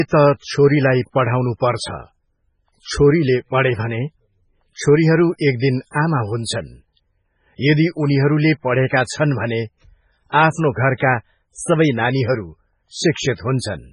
त छोरीलाई पढाउनु पर्छ, छोरीछोरीले पढे भने, छोरीहरू एक दिन आमा हुन्छन्, यदि उनीहरूले पढेका छन् भने आफ्नो घरका सबै नानीहरू शिक्षित हुन्छन्।